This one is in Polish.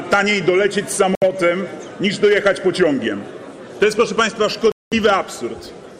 taniej dolecieć samolotem niż dojechać pociągiem. To jest, proszę państwa, szkodliwy absurd.